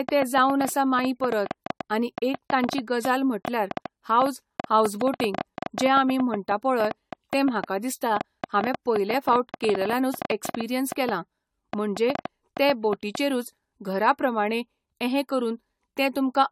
ते जावन आसा माई परत आनी एक तांची गजाल म्हटल्यार हावज हावजबोटींग जें आमी म्हणटा पळय तें म्हाका दिसता हांवें पयले फावट केरलानूच एक्सपिरियन्स केलां, म्हणजे ते बोटीचेरूच घरा प्रमाणे एहें करून ते तुमकां